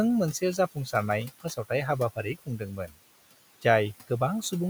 मोनसे जाफुंसारनाय फोसावथाय हाबाफारि खुंदोंमोन, जाय गोबां